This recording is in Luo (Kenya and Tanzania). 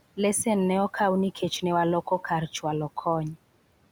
lesen ne okaw nikech ne waloko kar chwalo kony